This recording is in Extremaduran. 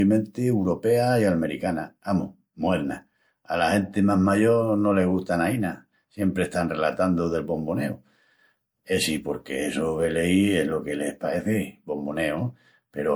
possimenti uropea i almericana, amus, moerna. Ala genti más mayol no les gusta naína, siempri están relatandu del bomboneu essi porque essu veleí es lo que les pareci: bomboneu! Peru